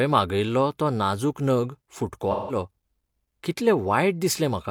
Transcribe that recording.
मागयल्लो तो नाजूक नग फुटको आयलो. कितलें वायट दिसलें म्हाका!